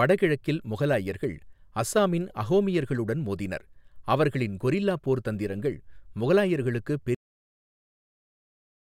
வடகிழக்கில், முகலாயர்கள் அஸ்ஸாமின் அஹோமியர்களுடன் மோதினர், அவர்களின் கொரில்லா போர் தந்திரங்கள் முகலாயர்களுக்கு